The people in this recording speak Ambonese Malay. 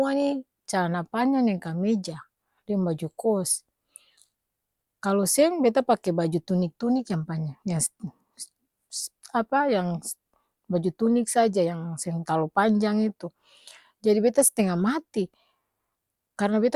ni calana panjang deng kameja deng baju kos, kalo seng beta pake baju tunik-tunik yang pa ya baju tunik saja yang seng talalu panjang itu, jadi beta s'tenga mati, karna beta